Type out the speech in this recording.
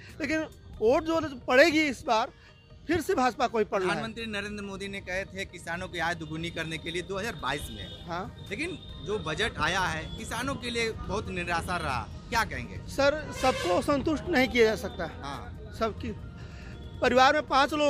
लेकिन वोट जो पड़ेगी इस बार फिर से भाजपा कोई प्रधानमंत्री नरेंद्र मोदी ने कहे थे किसानों की आय दुगुनी करने के लिए 2022 में हाँ लेकिन जो बजट आया है किसानों के लिए बहुत निराशा रहा क्या कहेंगे सर सबको संतुष्ट नहीं किया जा सकता हाँ सबकी परिवार में पांच लोग